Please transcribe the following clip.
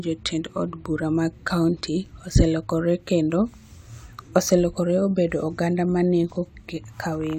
jotend od bura mag kaonti oselokore obedo �oganda ma neko ka weng'o�.